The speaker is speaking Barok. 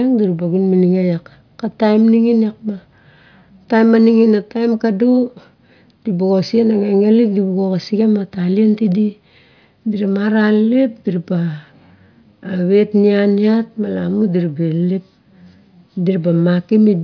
miang duraba xun mininge iak. Ka taem ningin iak ma. Taem ma ningin, taem kaelo, di boxo sen a ngengelik, di boxo visixen a talien tieli. Dira mara a lelep dira ba vet nian lat, malamu dira ba elep. Dina ba makim ulu